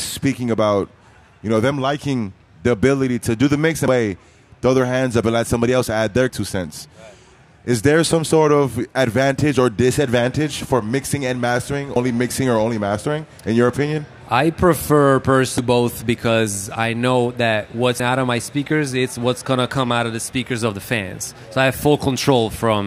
speaking about you know them liking the ability to do the mix and away, throw their hands up, and let somebody else add their two cents. Is there some sort of advantage or disadvantage for mixing and mastering, only mixing or only mastering, in your opinion? I prefer personally do both because I know that what's out of my speakers it's what's gonna come out of the speakers of the fans. So I have full control from